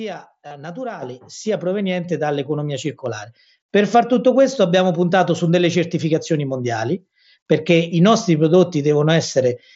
sia eh, naturali sia provenienti dall'economia circolare. Per far tutto questo abbiamo puntato su delle certificazioni mondiali, perché i nostri prodotti devono essere